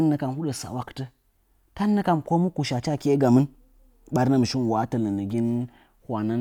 nə kam huɗa sawa? Ta nə kam komu gamɨn kushi achi akeə gamɨn. Barinə mɨ shi ka uhə tə lənəgin, hwanan